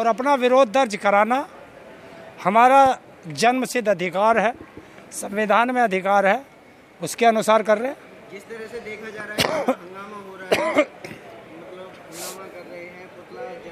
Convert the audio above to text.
और अपना विरोध दर्ज कराना हमारा जन्म सिद्ध अधिकार है संविधान में अधिकार है उसके अनुसार कर रहे जिस तरह से देखा जा रहा है हंगामा हो